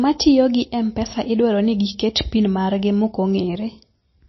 jomatiyogi mpesa idwaroni giket pin margi mokong'ere